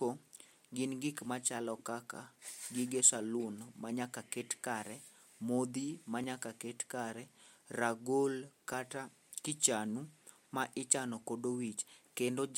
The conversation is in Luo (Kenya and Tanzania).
gin gik machalo kaka gige salun manyaka ket kare, modhi manyaka ket kare, ragol kata kichanu ma ichano godo wich. Kendo